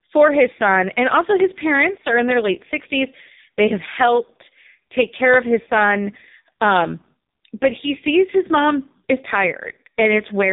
for his son. And also, his parents are in their late 60s. They have helped take care of his son. Um, but he sees his mom is tired and it's wearing